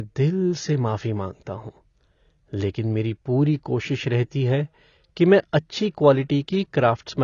दिल से माफी मांगता हूँ, लेकिन मेरी पूरी कोशिश रहती है कि मैं अच्छी क्वालिटी की क्राफ़्ट्समैनशिप